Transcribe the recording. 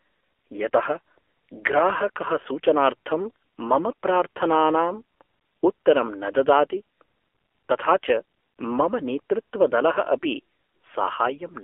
यतः ग्राहकः सूचनार्थं मम प्रार्थनानाम् उत्तरं न ददाति, तथा च मम नेतृत्वदलः अपि साहाय्यं